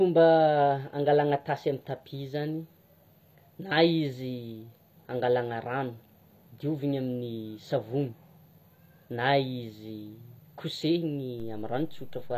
fomba hangalana tasy amin'ny tapis zany, na izy angalana rano, diovina amin'ny savony na izy kosehiny amin'ny rano tsotra, fa